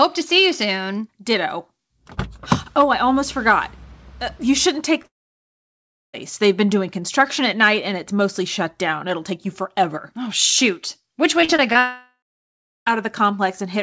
Hope to see you soon. Ditto. Oh, I almost forgot. Uh, you shouldn't take the place. They've been doing construction at night and it's mostly shut down. It'll take you forever. Oh, shoot. Which way should I go? out of the complex and hit